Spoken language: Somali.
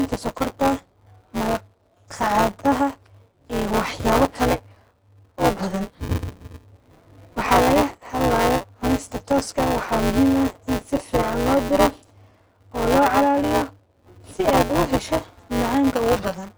ta sonkorta malgacdaha ee waxayaba kale oo badhan waxa laga hadlayo cunista tooska eeh waxa muhiim eh in saficaan loo diro oo loo calaliyo sidha ad ugahasho macanka uga badhaan.